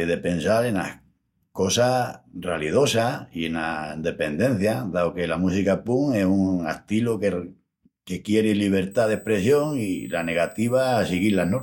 de pensal enas cosas ralidosas i ena endependencia, dau que la música punk es un astilu que quieri libertá d'espressión i la negativa a siguil las